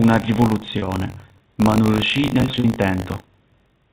una rivoluzione, ma non riuscì nel suo intento.